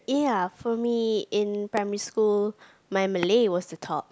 ya for me in primary school my Malay was the top